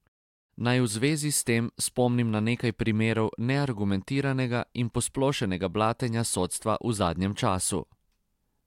Naj v zvezi s tem spomnim na nekaj primerov neargumentiranega in posplošenega blatenja sodstva v zadnjem času.